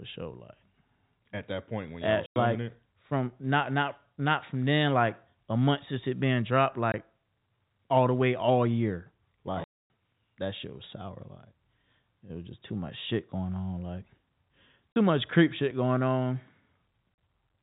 sure. Like at that point when you at, like it? from not not not from then like a month since it being dropped like all the way all year like that shit was sour like it was just too much shit going on like too much creep shit going on